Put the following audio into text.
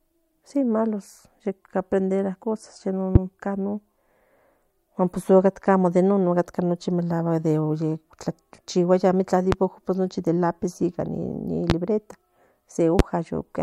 yeka aprendería cosas otcatca tlachilua con dibujo yca lápiz se oja yo